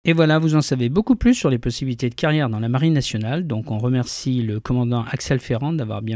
Et voilà, vous en savez beaucoup plus sur les possibilités de carrière dans la Marine nationale. Donc on remercie le commandant Axel Ferrand d'avoir bien